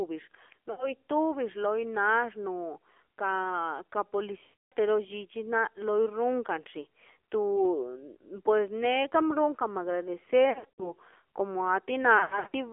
tubix loi nax no ka policia pero lo llichi na runkan shi pues nekan agradecer to komo a ti na